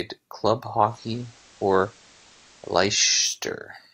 club hockey for Leicester.